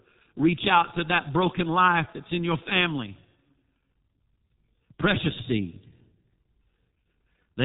reach out to that broken life that's in your family. Precious seed. They